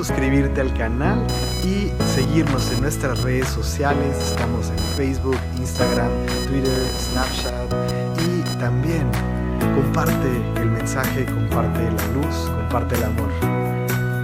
suscribirte al canal y seguirnos en nuestras redes sociales. Estamos en Facebook, Instagram, Twitter, Snapchat y también comparte el mensaje, comparte la luz, comparte el amor.